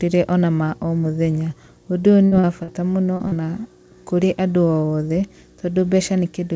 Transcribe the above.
ona ma o mũthenya. Ũndũ ũyũ nĩ wa bata mũno ona kũrĩ andũ othe tondũ mbeca nĩ kĩndũ